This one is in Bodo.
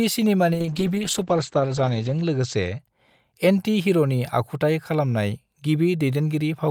सिनेमानि गिबि सुपारस्टार जानायजों लोगोसे एंटि-हिर'नि आखुथाय खालामनाय गिबि दैदेनगिरि